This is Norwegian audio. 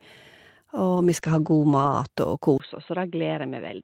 Og vi skal ha god mat og kose oss, og det gleder jeg meg veldig til.